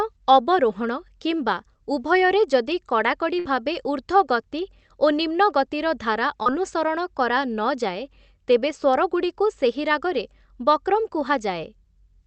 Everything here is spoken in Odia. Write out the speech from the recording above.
ଅବରୋହଣ କିମ୍ବା ଉଭୟରେ ଯଦି କଡ଼ାକଡ଼ି ଭାବେ ଊର୍ଦ୍ଧ୍ଵ ଗତି ଓ ନିମ୍ନଗତିର ଧାରା ଅନୁସରଣ କରାନଯାଏ, ତେବେ ସ୍ୱରଗୁଡ଼ିକୁ ସେହି ରାଗରେ ବକ୍ରମ୍ କୁହାଯାଏ ।